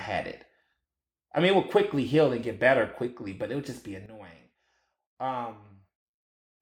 had it. I mean, it would quickly heal and get better quickly, but it would just be annoying. Um,